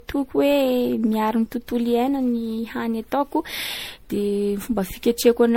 toky hoe miaro ny totolo iaina ny hany ataoko, de fomba fiketrehiko